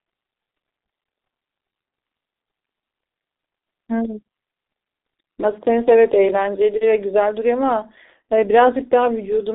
Hmm. Masa tenisi evet eğlenceli ve güzel duruyor ama e, birazcık daha vücudumu